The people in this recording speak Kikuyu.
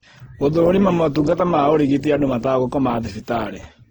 Gũthũrima motungata ma ũrigiti andũ matagũkoma thibitarĩ